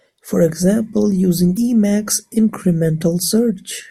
for example using Emacs incremental search.